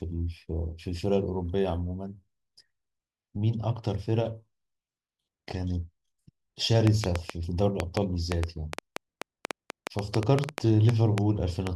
ال- في في الفرق الاوروبيه عموما مين اكتر فرق كانت شرسه في في دوري الابطال بالذات يعني فافتكرت ليفربول